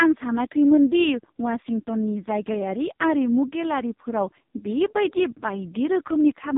आं सानाखैमोन दि वाशिंटननि जायगायारि आरिमु गेलारिफोराव बेबायदि बायदि रोखोमनि